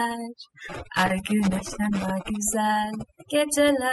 Ay güneşten daha güzel Geceler